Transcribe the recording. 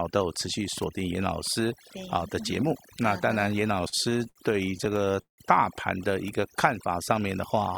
都有持续锁定严老师好的节目。那当然，严老师对于这个大盘的一个看法上面的话，